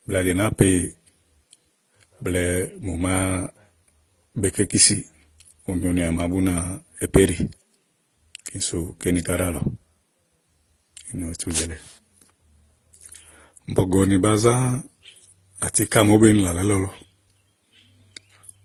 blɛ̀ɛ à dò nàáa po ìyè blɛ̀ɛ mò màa bèé ke ikísì ù nyonìà màa bú náa èpéɖì kíni sú kíni ká ɖáàlɔ ìnɔ ìtu zèele. Bɔ̀gɔ̀nì ba zà atiká màa ówó bèé ni làlà ílɔ lɔ,